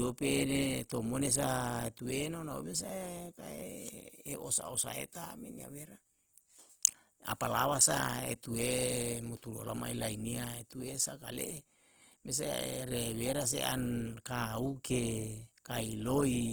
ope ne tomone sa etue naunau me sae kae e osa osa e tam men ya mera apalawa sa etue mutu olama elai nia tue sakale'e bisae re wera se an kawuke kai loi